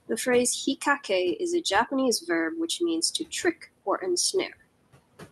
The phrase "Hikkake" is a Japanese verb which means to "trick" or "ensnare.